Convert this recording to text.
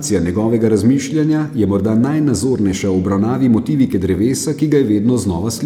njegovega razmišljanja je morda najnazornejša v obravnavi motivike drevesa, ki ga je vedno znova